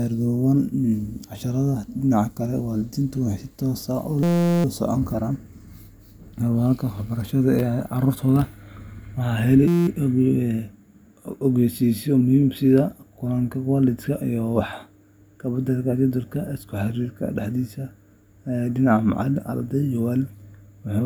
garoobaan casharrada. Dhinaca kale, waalidiintu waxay si toos ah ula socdaan horumarka waxbarasho ee carruurtooda, waxayna helaan ogeysiisyo muhiim ah sida kulamada waalidiinta iyo wax-ka-beddelka jadwalka. Isku xirka saddexdaas dhinac macallin, arday, waalid